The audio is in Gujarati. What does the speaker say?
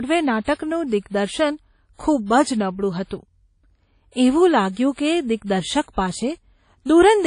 નાટકનું દિગ્દર્શન ખૂબ જ નબળું હતું. એવું લાગ્યું કે દિગ્દર્શક પાસે